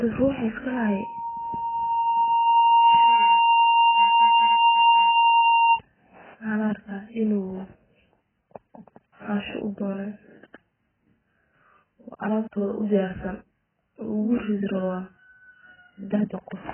ruxi iskalahay show wuxu kumaganyehe sarif aya laarka inu donay, wa alabtoda udiyarsan uu oguridi rawaa sadahda gof.